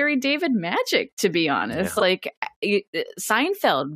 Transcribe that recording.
Larry David magic, to be honest. Yeah. Like uh, uh, Seinfeld,